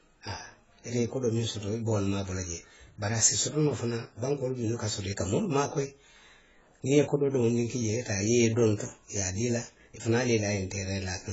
haa. ite ye kodoo miŋ soto i be wo le maaboo la jee; bari a se sotonoo fanaŋ bankoo minnu ka soto i ka moolu maakoyi. niŋ i ye kodoo domondiŋ ki jee, i ye taa. i ye i donto, i ye a dii la, i fanaŋ ye i la enteree laa a kaŋ,